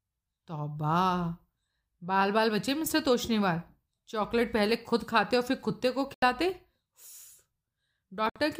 तोबा बाल बाल बचे मिस्टर तोशनीवाल चॉकलेट पहले खुद खाते और फिर कुत्ते को खिलाते डॉक्टर